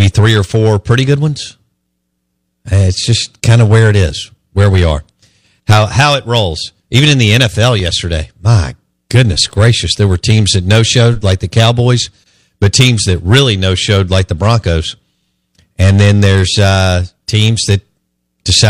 three or four pretty good ones. It's just kind of where it is, where we are, how how it rolls. Even in the NFL yesterday, my goodness gracious, there were teams that no showed like the Cowboys, but teams that really no showed like the Broncos. And then there's uh, teams that decided